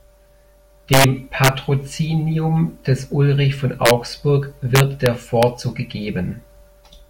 Dem Patrozinium des Ulrich von Augsburg wird der Vorzug gegeben.